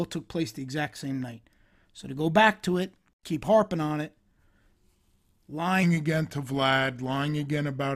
took place the exact same night. So to go back to it, keep harping on it, lying again to Vlad, lying again about